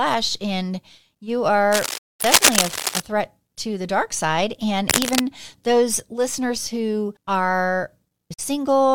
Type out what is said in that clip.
flesh and you are definitely a, a threat to the dark side and even those listeners who are single